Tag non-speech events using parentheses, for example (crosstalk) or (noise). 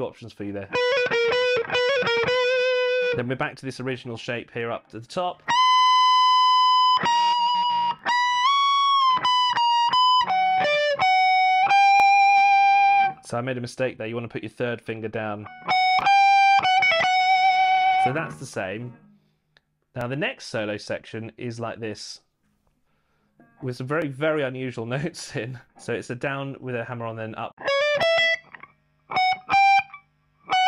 options for you there. Then we're back to this original shape here up to the top. So I made a mistake there. You want to put your third finger down. So that's the same. Now the next solo section is like this with some very, very unusual (laughs) notes in. So it's a down with a hammer on, then up.